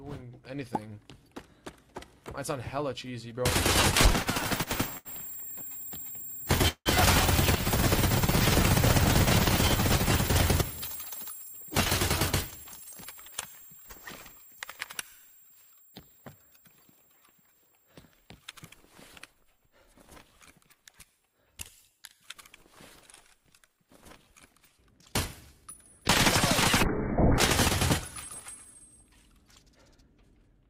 doing anything. Mine's on hella cheesy, bro.